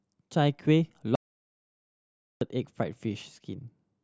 Chai Kueh Lobster egg fried fish skin